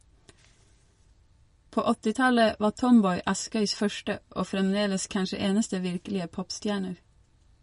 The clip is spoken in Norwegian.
På 80-tallet var Tomboy Askøys første og fremdeles kanskje eneste virkelige popstjerner.